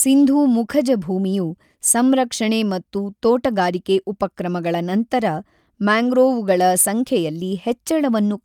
ಸಿಂಧೂ ಮುಖಜಭೂಮಿಯು ಸಂರಕ್ಷಣೆ ಮತ್ತು ತೋಟಗಾರಿಕೆ ಉಪಕ್ರಮಗಳ ನಂತರ ಮ್ಯಾಂಗ್ರೋವುಗಳ ಸಂಖ್ಯೆಯಲ್ಲಿ ಹೆಚ್ಚಳವನ್ನು